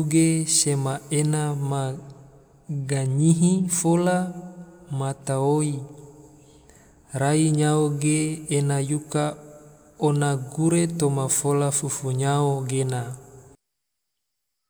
ge sema ena ma gunyihi fola matamoi, rai nyao ge ena yuka, oan gure toma fola fufu nyao gena